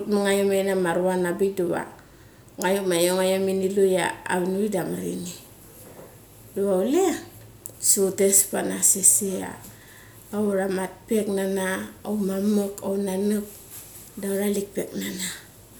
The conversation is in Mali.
ma nga iom ina ma ruan avangbik diwa, nga iom ini lu ia avani vik dia amar ini. Diwa chule sa utes panas sai. sai aura mat pek nana, aut mamak, aun nanak dau ura lik vek nana.